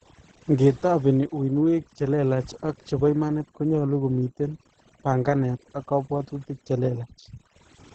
ngetabeni uinwek che lelach ak chepo imanit konyalu komiten panganet ak kabwatutik chelelach